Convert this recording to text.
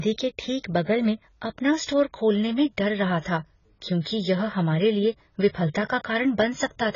के ठीक बगल में अपना स्टोर खोलने में डर रहा था क्योंकि यह हमारे लिए विफलता का कारण बन सकता